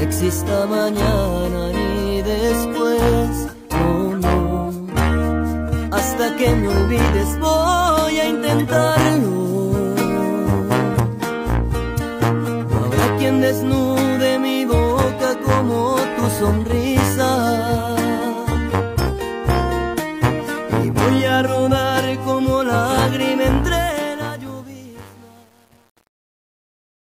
exista mañana ni después. hasta que me olvides voy a intentarlo. No habrá quien desnude mi boca como tu sonrisa. Y voy a rodar como lágrima entre la lluvia